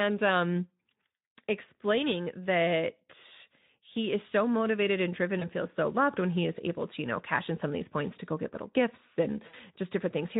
and um explaining that he is so motivated and driven feels so loved when he is able to, you know, cash in some of these points to go get little gifts and just different things here.